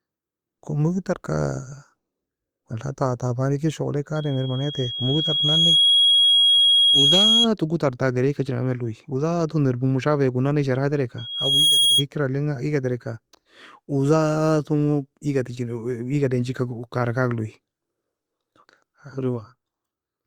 Computerka والله ta taban hikr shogieliaeka adem mania tei computer en nan nae uoe zatogo ter ta geriekachinana mel uoe, uoe zaton irbairemo. Shafa ka une nannae sharhatrieka او eage terik hikr allina eaga terika uoe zatun gu eaga tichina eaga danchika kara kagro.